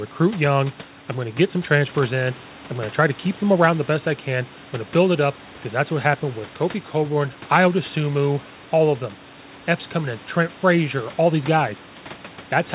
recruit young, I'm going to get some transfers in, I'm going to try to keep them around the best I can, I'm going to build it up because that's what happened with Kofi Cockburn, Ayo Dosunmu, all of them, Epps coming in, Trent Frazier, all these guys. That's